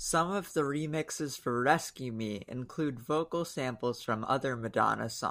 Some of the remixes for "Rescue Me" include vocal samples from other Madonna